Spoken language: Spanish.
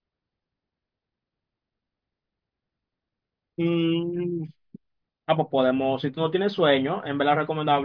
Mm, ah, pues podemos, si tú no tienes sueño, en verdad recomendable